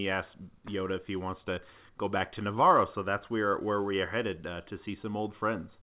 he asks Yoda if he wants to go back to Navarro. So that's where where we are headed uh, to see some old friends.